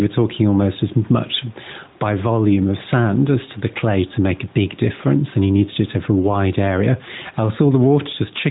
were talking almost as much by volume of sand as to the clay to make a big difference, and you need to do it over a wide area. Else, all the water just